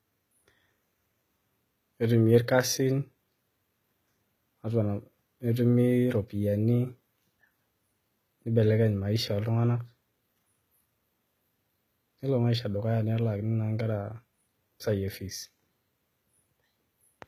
Etumi irkasin, netumi iropiyiani, nibelekeny maisha oltung'anak, nelo maisha dukuya nelakini na nkera mpisai e fees.